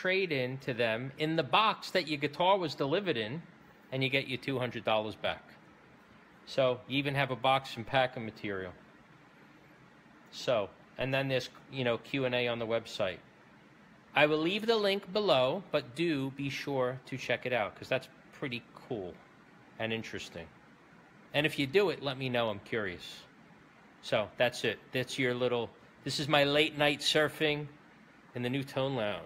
trade-in to them in the box that your guitar was delivered in, and you get your $200 back. So you even have a box and pack of material. So, and then there's, you know, Q&A on the website. I will leave the link below, but do be sure to check it out because that's pretty cool and interesting. And if you do it, let me know. I'm curious. So that's it. That's your little this is my late night surfing in the New Tone Lounge.